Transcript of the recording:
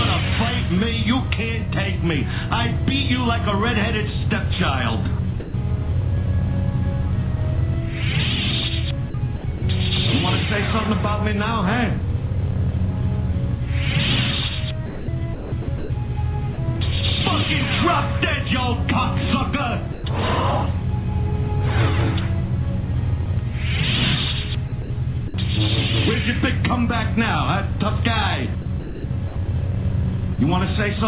me, you can't take me. I beat you like a red-headed stepchild. say something about me now, hey? Fucking drop dead, you old cocksucker! Where's your big comeback now, huh? Tough guy. You want to say something